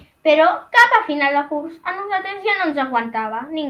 Però cap a final de curs, a nosaltres ja no ens aguantava